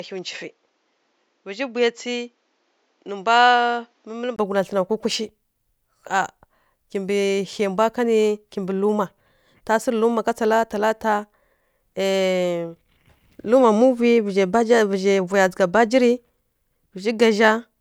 hyi twufǝ vǝ bwayatsǝ nǝ mbwa mǝmǝl tlǝn na kukushǝ kimbǝ hyi mbwa ka kimɓǝ lumǝ ta sǝghǝrǝ luma ka tsala talata á luma muvu vǝzhǝ baja vǝzhǝ vuya jigha bajiri vǝghǝ gaza